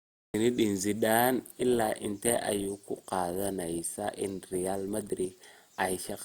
Zinedine Zidane: Ilaa intee ayay ku qaadanaysaa in Real Madrid ay